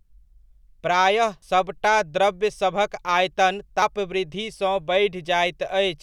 प्रायः सभटा द्रव्यसभक आयतन तापवृद्धि सँ बढि जाइत अछि।